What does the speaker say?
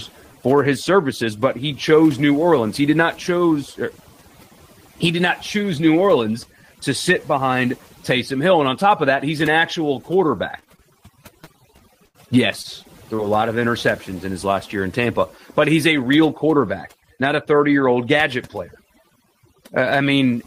for his services, but he chose New Orleans. He did not choose. Er, he did not choose New Orleans to sit behind Taysom Hill. And on top of that, he's an actual quarterback. Yes, there were a lot of interceptions in his last year in Tampa, but he's a real quarterback not a 30 year old gadget player. Uh, I mean,